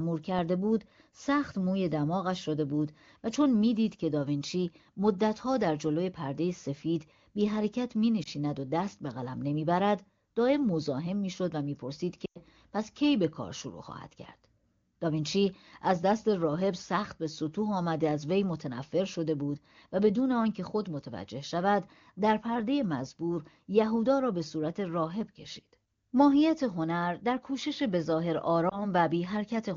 کرده بود سخت موی دماغش شده بود و چون میدید که داوینچی مدتها در جلوی پرده سفید بی حرکت می نشیند و دست به قلم نمیبرد دائم مزاحم میشد و میپرسید که پس کی به کار شروع خواهد کرد داوینچی از دست راهب سخت به سطوح آمده از وی متنفر شده بود و بدون آنکه خود متوجه شود در پرده مزبور یهودا را به صورت راهب کشید ماهیت هنر در کوشش به ظاهر آرام و بی حرکت